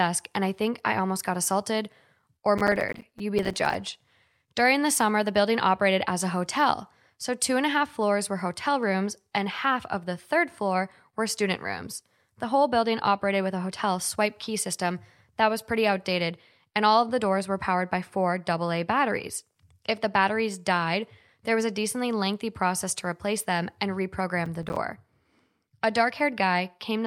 desk, and I think I almost got assaulted or murdered. You be the judge. During the summer, the building operated as a hotel. So, two and a half floors were hotel rooms, and half of the third floor were student rooms. The whole building operated with a hotel swipe key system that was pretty outdated and all of the doors were powered by four AA batteries. If the batteries died, there was a decently lengthy process to replace them and reprogram the door. A dark haired guy came to